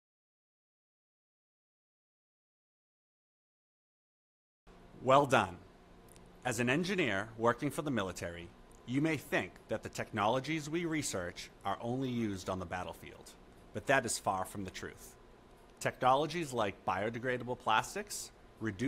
Well done. As an engineer working for the military, you may think that the technologies we research are only used on the battlefield, but that is far from the truth. Technologies like biodegradable plastics reduce